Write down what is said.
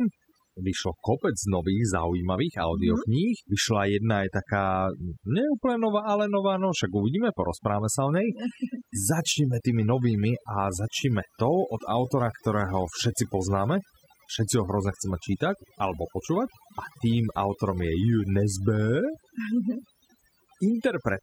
Vyšlo kopec nových zaujímavých audiokníh. Mm-hmm. Vyšla jedna je taká neúplně nová, ale nová, no však uvidíme, porozpráme se o nej. začneme tými novými a začneme tou od autora, kterého všetci poznáme. A všetci ho hrozně chceme čítať alebo počúvať. A tým autorom je Hugh Nesbe. Interpretom